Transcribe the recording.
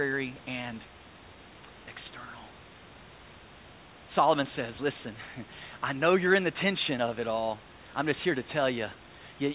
Temporary and external. Solomon says, Listen, I know you're in the tension of it all. I'm just here to tell you, you,